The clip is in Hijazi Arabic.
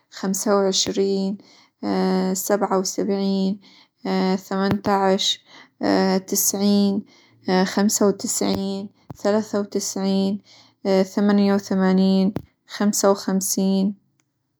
خمسة وعشرين، سبعة وسبعين، ثمانيةعشر، تسعين، خمسة وتسعين، ثلاثة وتسعين، ثمانية وثمانين، خمسة وخمسين.